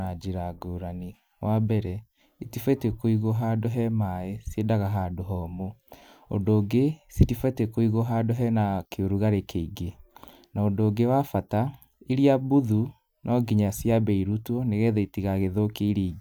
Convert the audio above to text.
na njĩra ngũrani, wa mbere, gĩtibatiĩ kũigwo handũ he maaĩ, ciendaga handũ homũ, ũndũ ũngĩ citibatiĩ kũigwo handũ hena kĩũrugarĩ kĩingĩ, na ũndũ ũngĩ wa bata, iria mbuthu no nginya ciambe irutwo nĩ getha itigagĩthũkie iria